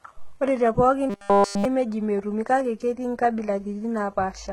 ore te pookin TOS nemeji metumi kake ketii nkabilatin naapasha